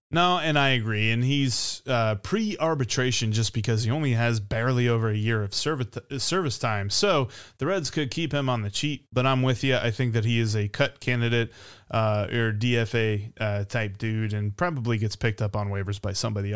No, and I agree. And he's uh, pre arbitration just because he only has barely over a year of service, service time. So the Reds could keep him on the cheap, but I'm with you. I think that he is a cut candidate uh, or DFA uh, type dude and probably gets picked up on waivers by somebody